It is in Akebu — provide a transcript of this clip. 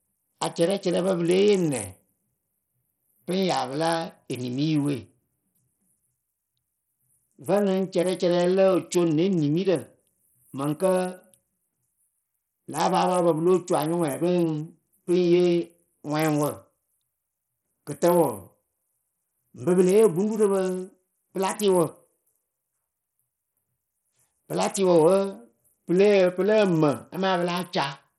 Acɛrɛcɛrɛpǝ pɨ lée yee nɛ pɨŋ ya pɨla enimiyɨwe? venɨŋ cɛrɛcɛrɛ lǝ co ne nimirǝ mɨŋkǝ lǎ apaapapǝ pɨlo co anyʊŋwɛɛyǝ pɨŋ yee ŋwɛŋwǝ kɨtǝ wɔɔ, bɨ pɨ lée yeewu bɨŋ ru rɨ pɨ pɨla tɩwǝ pɨla tɩwǝ wǝ pɨ lǝ́ǝ mǝ amaa pɨla ca